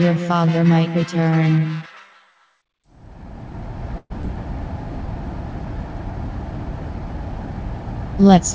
your father might return. Let's